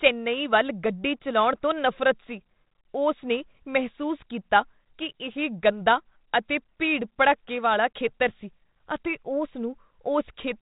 ਚੇਨੱਈ ਵੱਲ ਗੱਡੀ ਚੱਲਾਉਣ ਤੋਂ ਨਫ਼ਰਤ ਸੀ ਉਸ ਨੇ ਮਹਿਸੂਸ ਕੀਤਾ ਕੀ ਇਹ ਗੰਦਾ ਅਤੇ ਭੀੜ ਭੜੱਕੇ ਵਾਲਾਂ ਖੇਤਰ ਸੀ, ਅਤੇ ਉਸ ਨੂੰ ਉਸ ਖੇਤਰ